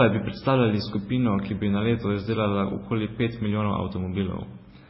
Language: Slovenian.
bi predstavljali skupino, ki bi na leto izdelala okoli pet milijonov avtomobilov.